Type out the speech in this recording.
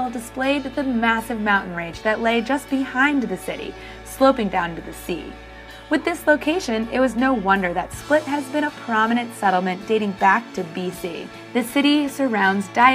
displayed the massive mountain range that lay just behind the city, sloping down to the sea. With this location, it was no wonder that Split has been a prominent settlement dating back to BC. The city surrounds